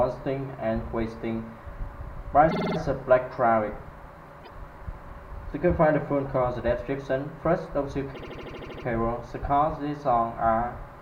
Tailwasting and Wasting Sir Black Traffic. So you can find the phone calls in the description. First, don't two cables, the chords in this song are